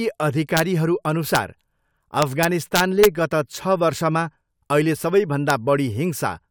अधिकारीहरूअनुसार अफगानिस्तानले गत छ वर्षमा अहिले सबैभन्दा बढी हिंसा